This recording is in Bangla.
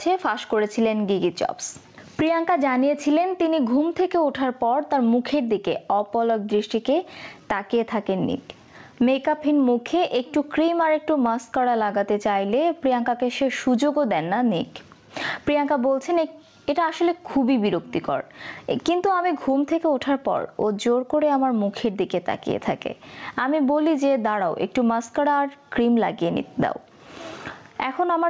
ফাঁস করেছিলেন গিগি চপস প্রিয়াঙ্কা জানিয়েছিলেন তিনি ঘুম থেকে ওঠার পর তার মুখের দিকে অপলক দৃষ্টিকে তাকিয়ে থাকেন নিক মেকআপহীন মুখে একটু ক্রিম আর একটু করা লাগাতে চাইলে প্রিয়াঙ্কাকে সে সুযোগও দেন না নিক প্রিয়াঙ্কা বলছেন এটা আসলে খুবই বিরক্তিকর কিন্তু আমি ঘুম থেকে ওঠার পর ও জোর করে আমার মুখের দিকে তাকিয়ে থাকে আমি বলি যে দাঁড়াও একটু মাস্কারা আর ক্রিম লাগিয়ে নিতে দাও এখন আমার